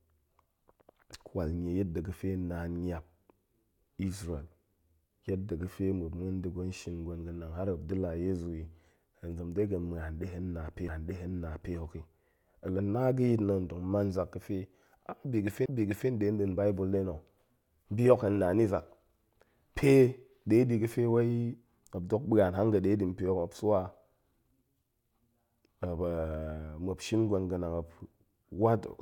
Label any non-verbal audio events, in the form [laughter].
kwal nie yat da̱ ga̱fe naan niap isreal, yat ga̱fe muop nda̱ gwen shin gwen ga̱nang har muop da̱ la yezu i, hen zem de ga̱n ma̱an ɗe hen na pe hok i, hen la na ga̱ yit na̱ hen tong nan zak ga̱fe bi ga̱fe nɗe nɗiin bible nɗe na̱ o, bi hok hen na ni zak, pe nɗe diwai ga̱fe muop dok ɓa̱an hanga̱ɗe di npehok muop swa [hesitation] muop shin gwen ga̱nang, muop wat